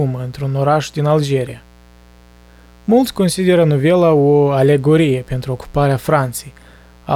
într-un oraș din Algeria. Mulți consideră novela o alegorie pentru ocuparea Franței,